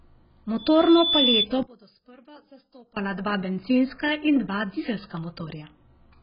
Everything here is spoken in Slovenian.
Motorno paleto bodo sprva zastopala dva bencinska in dva dizelska motorja.